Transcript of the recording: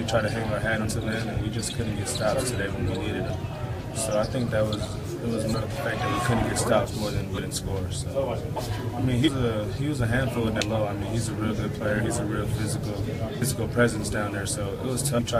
try to hang our hat defensive end, and we just couldn't get stops today when we needed them. So I think that was it was effective couldn't get stops more than we couldn't score. So I mean, he a he was a handful down low. I mean, he's a real good player. He's a real physical physical presence down there. So it was tough. We tried